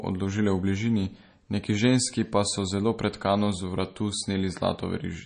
odložile v bližini, neki ženski pa so zelo pretkano z vratu sneli zlato verižico.